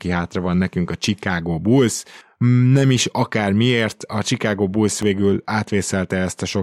hátra van nekünk, a Chicago Bulls. Mm, nem is akár miért, a Chicago Bulls végül átvészelte ezt a sok